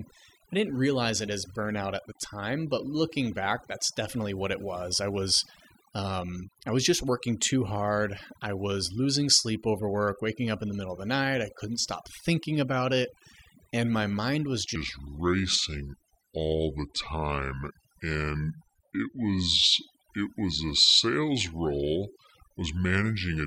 I didn't realize it as burnout at the time, but looking back, that's definitely what it was. I was um, I was just working too hard. I was losing sleep over work, waking up in the middle of the night. I couldn't stop thinking about it. And my mind was just racing all the time. And it was it was a sales role. I was managing a